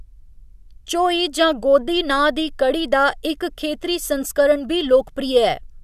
झोई जां गोदी नांऽ दी कढ़ी दा इक खेतरी संस्करण बी लोकप्रिय ऐ।